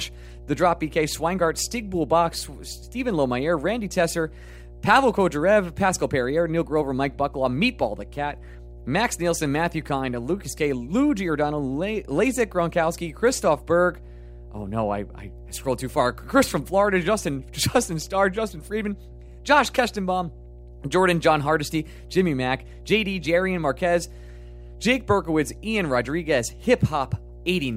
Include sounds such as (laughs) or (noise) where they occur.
the drop BK, Swingart, Stigbull Box, Stephen Lomayer, Randy Tesser, Pavel Kodarev, Pascal Perrier, Neil Grover, Mike Buckle, Meatball the Cat, Max Nielsen, Matthew Kind, Lucas K, Lou Giordano, Le- Lazek Gronkowski, Christoph Berg, Oh no, I, I scrolled too far. Chris from Florida, Justin (laughs) Justin Starr, Justin Friedman, Josh Kestenbaum, Jordan, John Hardesty, Jimmy Mack, JD, Jerry, and Marquez, Jake Berkowitz, Ian Rodriguez, Hip Hop